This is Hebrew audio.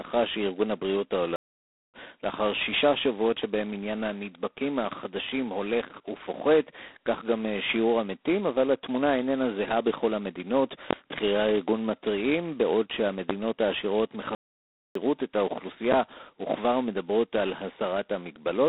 ההנחה שארגון הבריאות העולמי לאחר שישה שבועות שבהם עניין הנדבקים החדשים הולך ופוחת, כך גם אה, שיעור המתים, אבל התמונה איננה זהה בכל המדינות. בכירי הארגון מתריעים, בעוד שהמדינות העשירות מחסנות במהירות את האוכלוסייה וכבר מדברות על הסרת המגבלות,